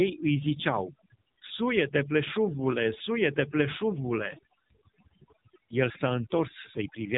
Ei îi ziceau, Suiete, pleșuvule, suiete, pleșuvule! El s-a întors să-i